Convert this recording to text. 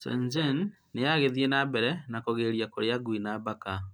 Shenzhen nĩ ĩgĩthiĩ na mbere na kũgiria kũrĩa ngui na paka.